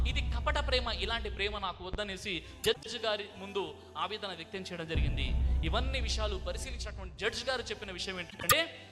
ఇది కపట ప్రేమ ఇలాంటి ప్రేమ నాకు వద్దనేసి జడ్జ్ గారి ముందు ఆవేదన వ్యక్తం చేయడం జరిగింది ఇవన్నీ విషయాలు పరిశీలించినటువంటి జడ్జ్ గారు చెప్పిన విషయం ఏంటంటే